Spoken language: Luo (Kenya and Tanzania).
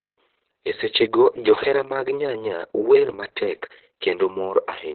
E seche go johera mag nyanya wer matek kendo mor ahinya.